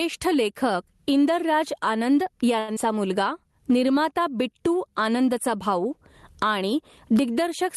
ज्येष्ठ लेखक इंदर राज आनंद यांचा मुलगा, निर्माता बिट्टू आनंदचा भाऊ आणि दिग्दर्शक सिद्धार्थ